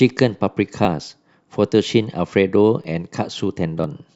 Chicken Paprikas Fettuccine Alfredo and Katsu Tendon